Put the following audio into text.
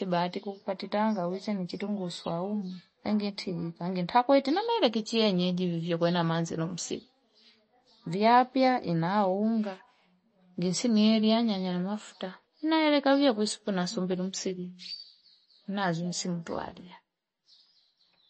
nchibati kukupati tangawizi ni chitunguu swaumu ingiti nikange takueti nameketeri kienyeji vivyo kuenda manzi no msiku viapa nialoounga jinsi nieli yanyanya na mafuta naelekavia kuhusu na sukulu msigo nazunsituali.